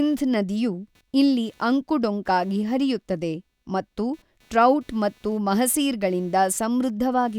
ಸಿಂಧ್ ನದಿಯು ಇಲ್ಲಿ ಅಂಕು-ಡೊಂಕಾಗಿ ಹರಿಯುತ್ತದೆ ಮತ್ತು ಟ್ರೌಟ್ ಮತ್ತು ಮಹಸೀರ್‌ಗಳಿಂದ ಸಮೃದ್ಧವಾಗಿದೆ.